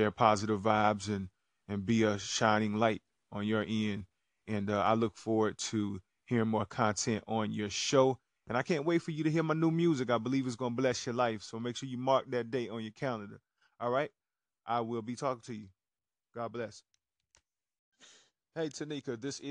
positive vibes and and be a shining light on your end. And uh, I look forward to hearing more content on your show. And I can't wait for you to hear my new music. I believe it's going to bless your life. So make sure you mark that date on your calendar. All right. I will be talking to you. God bless. Hey, Tanika, this is